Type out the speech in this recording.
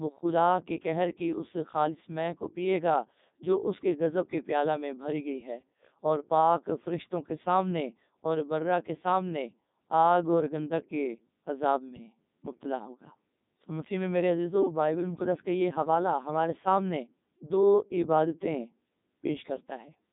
وہ خدا کے کہر کی اس خالص میں کو پیے گا جو اس کے غذب کے پیالہ میں بھری گئی ہے اور پاک فرشتوں کے سامنے اور برا کے سامنے آگ اور گندک کے عذاب میں مبتلا ہوگا سو مسیح میں میرے عزیز و بائب المقدس کا یہ حوالہ ہمارے سامنے دو عبادتیں پیش کرتا ہے